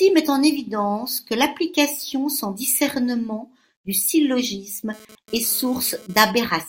met en évidence que l'application sans discernement du syllogisme est source d'aberrations.